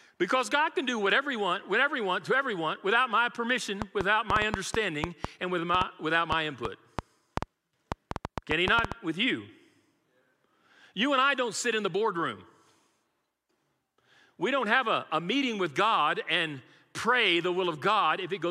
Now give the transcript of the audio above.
Because God can do whatever He wants, whenever He wants, to everyone, without my permission, without my understanding, and with my, without my input. Can He not with you? You and I don't sit in the boardroom. We don't have a, a meeting with God and pray the will of God if it goes